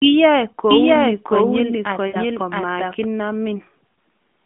kiiyai kou nie konyil ata komakinamin?